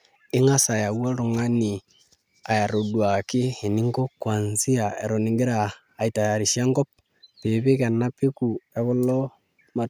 ing'as ayau oltung'ani aitoduaki eninko ingira aitayarisha enkop pee ipik ena peku ekulo